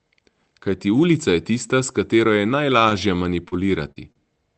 Kajti ulica je tista, s katero je najlažje manipulirati.